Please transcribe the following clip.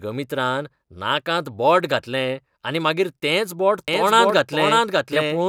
वर्गमित्रान नाकांत बोट घातलें आनी मागीर तेंच बोट तोंडांत घातलें तें पळोवन